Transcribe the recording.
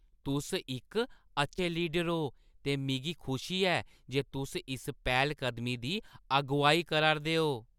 तुस इक अच्छे लीडर ओ ते मिगी खुशी ऐ जे तुस इस पैह्‌लकदमी दी अगुआई करा 'रदे ओ।